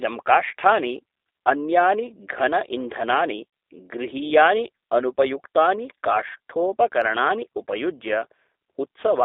इदं काष्ठानि, अन्यानि घन इन्धनानि, गृहीयानि अनुपयुक्तानि काष्ठोपकरणानि उपयुज्य